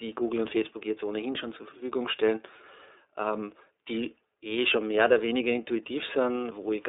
die Google und Facebook jetzt ohnehin schon zur Verfügung stellen, ähm, die eh schon mehr oder weniger intuitiv sind, wo ich